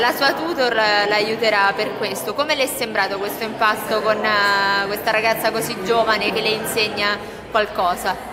la sua tutor l'aiuterà per questo. Come le è sembrato questo impatto con uh, questa ragazza così giovane che le insegna qualcosa?